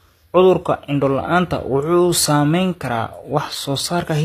Cudurka indho la'aanta wuxuu saameyn karaa wax soo saarka